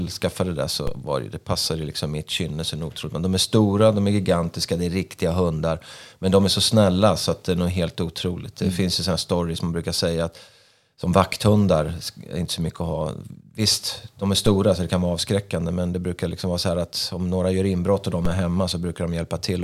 skaffade det där så var det, det passade liksom mitt kynne så otroligt. Men de är stora, de är gigantiska, det är riktiga hundar. Men de är så snälla så att det är nog helt otroligt. Det mm. finns ju sådana stories man brukar säga att som vakthundar inte så mycket att ha. Visst, de är stora så det kan vara avskräckande men det brukar liksom vara så här att om några gör inbrott och de är hemma så brukar de hjälpa till